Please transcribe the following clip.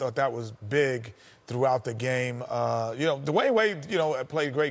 thought that was big throughout the game. Uh, you know, Dwyane Wade, you know, played a great